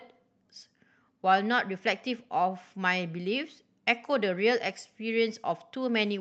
words while not reflective of my beliefs echo the real experience of too many